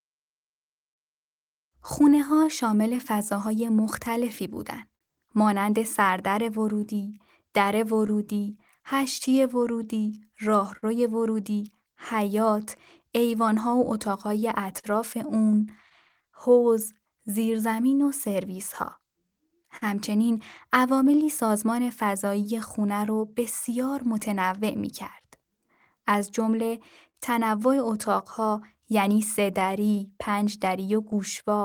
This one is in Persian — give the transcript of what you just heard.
خونه ها شامل فضاهای مختلفی بودند. مانند سردر ورودی، در ورودی، هشتی ورودی، راهروی ورودی، حیات، ایوانها و اتاقهای اطراف اون، حوز، زیرزمین و سرویس ها. همچنین عواملی سازمان فضایی خونه رو بسیار متنوع می کرد. از جمله تنوع اتاقها یعنی سه دری، پنج دری و گوشوار،